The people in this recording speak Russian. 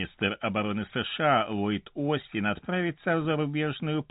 министр обороны США Ллойд Остин отправится в зарубежную